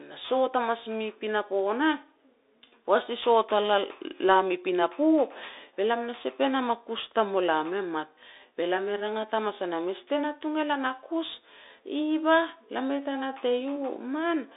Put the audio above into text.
na soat hamas mui pinapo nah, poaj ti sot wal a lam i pinapo nah be lam na sep e nam a kus tamulam e mat, be lam e rangat hamas a nam, be lam e rangat hamas a nam, "E seh te natung e lan a kus", "Evah, lam mei ta natei u", "Man,